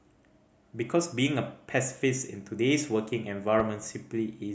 because being a pacifist in today's working environment simply